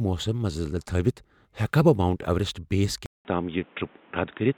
موسم نظر تل تھٲوتھ ہیکا بہٕ ماونٹ ایوریسٹ بیس کمپس تام یہ ٹرٛپ رد کٔرتھ؟